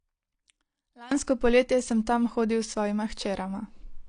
Lansko poletje sem tam hodil s svojima hčerama.